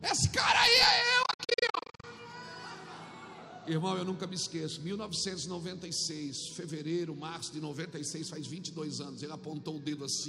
esse cara aí é eu aqui, ó. Irmão, eu nunca me esqueço, 1996, fevereiro, março de 96, faz 22 anos. Ele apontou o dedo assim